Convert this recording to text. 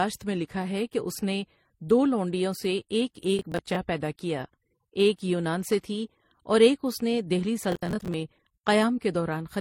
داشت میں لکھا ہے کہ اس نے دو لونڈیوں سے ایک ایک بچہ پیدا کیا، ایک یونان سے تھی اور ایک اس نے دہلی سلطنت میں قیام کے دوران